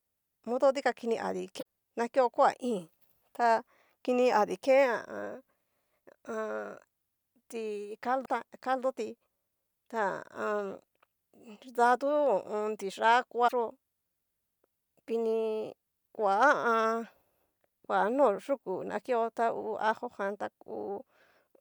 modo dikan kini adi na kao kua iin, ta kini adi ke ha a an. ti caldo tá, caldo tí ta ha a an, da tu tiyá kua yó'o kini koa ha a an. kua no yuku na keo, ta hu ajo jan ta ngu ho